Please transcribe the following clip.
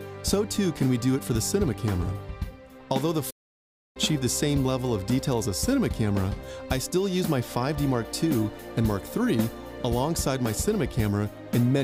so too can we do it for the cinema camera. Although the achieve the same level of detail as a cinema camera, I still use my 5D Mark II and Mark III alongside my cinema camera in many